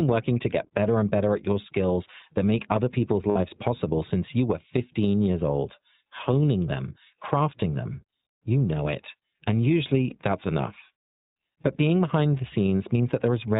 working to get better and better at your skills that make other people's lives possible since you were 15 years old, honing them, crafting them. You know it, and usually that's enough. But being behind the scenes means that there is